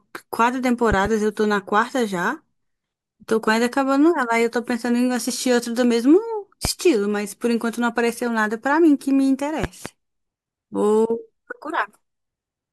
quatro temporadas, eu tô na quarta já. Tô quase acabando ela. e eu tô pensando em assistir outro do mesmo estilo, mas por enquanto não apareceu nada pra mim que me interesse. Vou procurar.